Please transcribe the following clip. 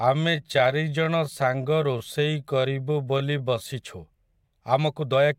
ଆମେ ଚାରିଜଣ ସାଙ୍ଗ ରୋଷେଇ କରିବୁ ବୋଲି ବସିଛୁ, ଆମକୁ ଦୟାକରି